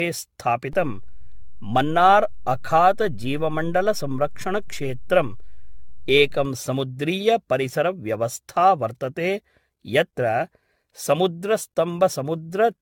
स्थापितं मन्नार् अखातजीवमण्डलसंरक्षणक्षेत्रम् एकं समुद्रीयपरिसरव्यवस्था वर्तते, यत्र समुद्रस्तंबसमुद्रतृणसमुदायाः,